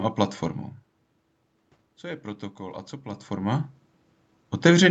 a platformou. Co je protokol a co platforma? Otevřený